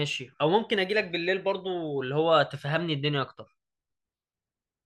ماشي او ممكن اجيلك بالليل برضو اللي هو تفهمني الدنيا اكتر